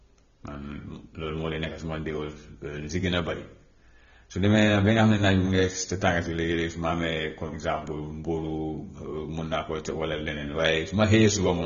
man loolu moo dee nekka suma ndéwal lu si gën a bari. Su demee nag ba nga xam ne naaj mu ngee àgg si te léegi-léegi su ma amee comme exemple mburu mun naa poñse walla leneen, waaye su ma xëyee suba moom